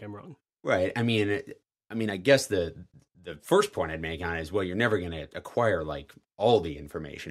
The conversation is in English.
I'm wrong. Right. I mean, I mean, I guess the the first point I'd make on it is well, you're never going to acquire like all the information